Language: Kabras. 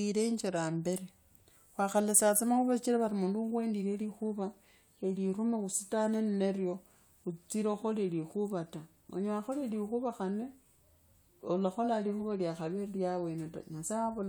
kwilenjere ambere kawalesaa tsa makhuva khumenya shichira vari nmundu ukwendike likhuva. eliruumavuusitane nnano uusie khukold kuud uutsire khukhola likhuua ta, unyela wakhola likhuva khane olakholea likhuva likhali lyawene ta, nyasaye gavola